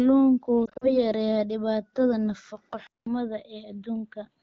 Kalluunku wuxuu yareeyaa dhibaatada nafaqo-xumada ee adduunka.